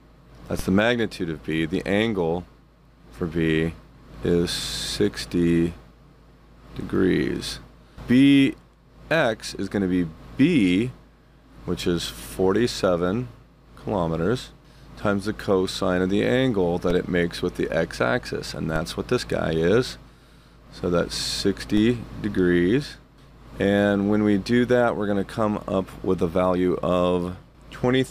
That's the magnitude of B. The angle for B is 60 degrees. BX is going to be B, which is 47 kilometers times the cosine of the angle that it makes with the x-axis and that's what this guy is so that's 60 degrees and when we do that we're going to come up with a value of